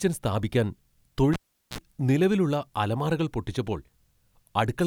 kitchen സ്ഥാപിക്കാൻ തൊഴിലാളികൾ നിലവിലുള്ള അലമാരകൾ പൊട്ടിച്ചപ്പോൾ അടുക്കളയിലെ